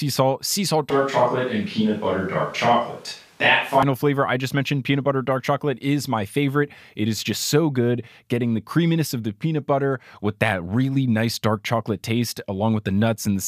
salt, sea salt dark chocolate, and peanut butter dark chocolate. That final flavor I just mentioned, peanut butter dark chocolate, is my favorite. It is just so good. Getting the creaminess of the peanut butter with that really nice dark chocolate taste, along with the nuts and the